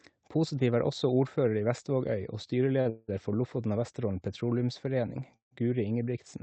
Positiv er også ordfører i Vestvågøy og styreleder for Lofoten og Vesterålen Petroleumsforening, Guri Ingebrigtsen.